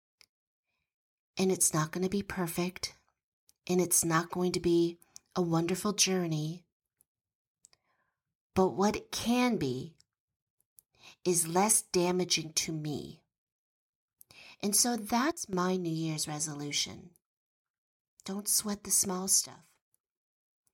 And it's not going to be perfect, and it's not going to be a wonderful journey but what it can be is less damaging to me. And so that's my New Year's resolution. Don't sweat the small stuff.